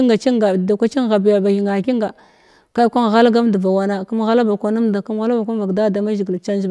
cinga cinga da da kwa cinghabiya ba thenathenga kai kwan ghalga mnd ba wana kəmghala ba kwan vak da da mazhigil chan zhigil